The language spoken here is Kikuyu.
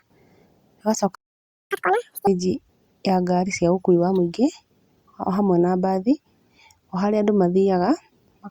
Tũgacoka tũkona stage ya ngari cia ũkuui wa mũingĩ o hamwe na mbathi. O harĩa andũ mathiaga,